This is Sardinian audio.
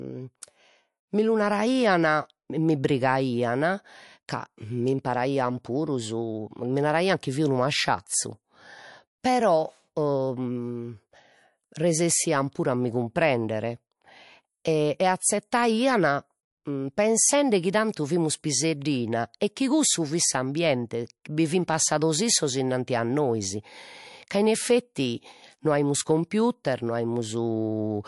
mi lu naraian, mi mi brigaian ca m'imparaian puru su, mi naraian chi fio unu masciazzu, però o resessian puru a mi cumprender e e azzettaian pensende chi tantu fimus piseddina e chi cussu fit s'ambiente, bi fin passados issos innanti 'e a nois, ca in effetti no aimus computer, no aimus